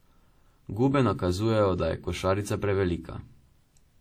Gube nakazujejo, da je košarica prevelika.